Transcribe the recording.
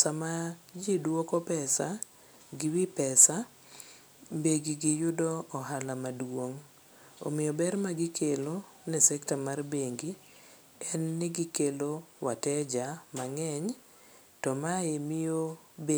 sama ji dwoko pesa gi wi pesa be gigi yudo ohala maduong', omiyo ber ma gikelo ne sekta mar bengi en ni gikelo wateja mang'eny to mae miyo